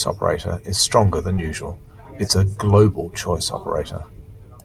operator is stronger than usual: it's a "global" choice operator.